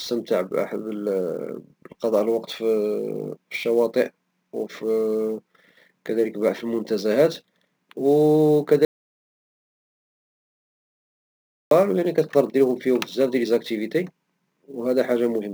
بقضاء الوقت في الشواطئ وكذلك المنتزهات، وفصل طوال وكتقدر دير فيهم بزاف ديال النشاطات، وهذه حاجة مهمة.